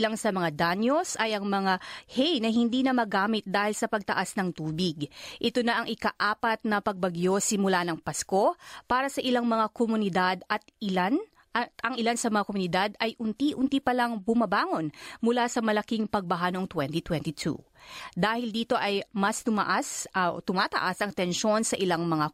sa mga danyos ay ang mga hay na hindi na magamit dahil sa pagtaas ng tubig. Ito na ang ikaapat na pagbagyo simula ng Pasko para sa ilang mga komunidad at ilan at ang ilan sa mga komunidad ay unti-unti palang bumabangon mula sa malaking pagbaha noong 2022. Dahil dito ay mas tumaas o uh, ah, tumataas ang tensyon sa ilang mga